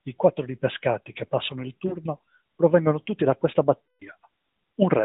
I quattro ripescati che passano il turno provengono tutti da questa batteria: un